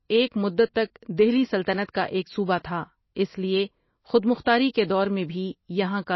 ایک مدت تک دہلی سلطنت کا ایک صوبہ تھا اس لیے خود مختاری کے دور میں بھی یہاں کا